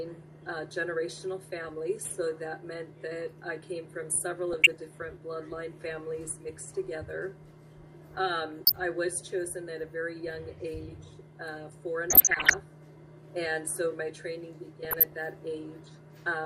uh, generational families. So that meant that I came from several of the different bloodline families mixed together. Um, I was chosen at a very young age, uh, four and a half. And so my training began at that age.